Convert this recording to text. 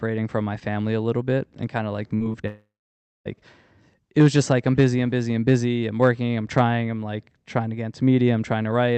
from my family a little bit and kind of like moved like, it was just like I'm busy, I'm busy, I'm busy, I'm working, I'm trying, I'm like trying to get into media, I'm trying to write,